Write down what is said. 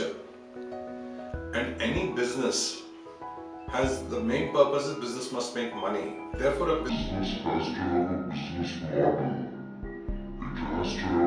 And any business has the main purpose is business must make money. Therefore, a business has to have a business model. It has to have